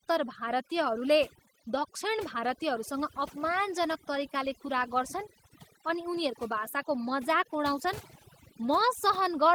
उत्तर भारतीयहरूले दक्षिण भारतीयहरूसँग अपमानजनक तरिकाले कुरा गर्छन् अनि उनीहरूको भाषाको मजाक उडाउँछन्, म सहन